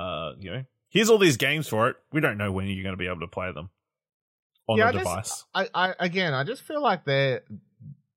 Uh, you know, here's all these games for it. We don't know when you're going to be able to play them on yeah, the I device. Just, I, I again, I just feel like they're